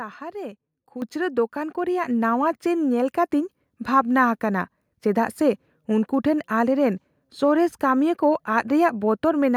ᱥᱟᱦᱟᱨ ᱨᱮ ᱠᱷᱩᱪᱨᱟᱹ ᱫᱚᱠᱟᱱ ᱠᱚ ᱨᱮᱭᱟᱜ ᱱᱟᱣᱟ ᱪᱮᱱ ᱧᱮᱞ ᱠᱟᱛᱮᱧ ᱵᱷᱟᱵᱽᱱᱟ ᱟᱠᱟᱱᱟ, ᱪᱮᱫᱟᱜ ᱥᱮ ᱩᱱᱠᱩ ᱴᱷᱮᱱ ᱟᱞᱮᱨᱮᱱ ᱥᱚᱨᱮᱥ ᱠᱟᱹᱢᱤᱭᱟᱹ ᱠᱚ ᱟᱫ ᱨᱮᱭᱟᱜ ᱵᱚᱛᱚᱨ